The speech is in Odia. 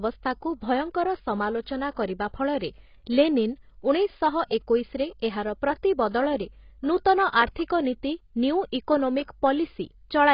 ବ୍ୟବସ୍ଥାକୁ ଭୟଙ୍କର ସମାଲୋଚନା କରିବା ଫଳରେ ଲେନିନ୍ ଉଣେଇଶଶହ ଏକୋଇଶରେ ଏହାର ପ୍ରତି ବଦଳରେ ନୂତନ ଆର୍ଥିକ ନୀତି ନିଉ ଇକୋନୋମିକ୍ ପଲିସି